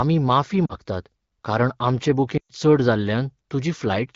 आमी माफी मागतात कारण आमचें बूकींग चड जाल्ल्यान तुजी फ्लायट